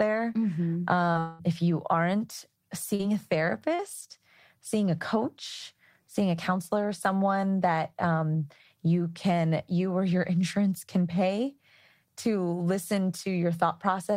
there mm-hmm. um, if you aren't seeing a therapist seeing a coach seeing a counselor someone that um, you can you or your insurance can pay to listen to your thought process